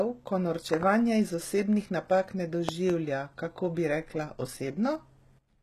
ko norčevanja iz osebnih napak ne doživlja, kako bi rekla, osebno?